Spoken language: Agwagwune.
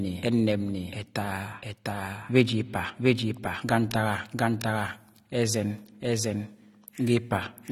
ẹnẹp ni ẹta beji ipa ga ntak a ẹzẹn